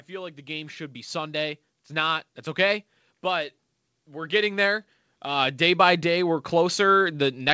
feel like the game should be Sunday. It's not. That's okay, but we're getting there. Uh, day by day, we're closer. The next thing